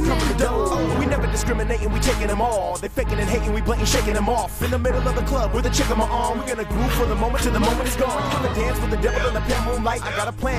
come to the door. we never discriminating, we taking them all. They faking and hating, we blatant shaking them off. In the middle of the club, with a chick on my arm, we gonna groove for the moment till the moment is gone. i gonna dance with the devil in the pale moonlight. I got a plan,